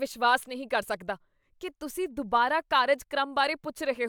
ਵਿਸ਼ਵਾਸ ਨਹੀਂ ਕਰ ਸਕਦਾ ਕੀ ਤੁਸੀਂ ਦੁਬਾਰਾ ਕਾਰਜਕ੍ਰਮ ਬਾਰੇ ਪੁੱਛ ਰਹੇ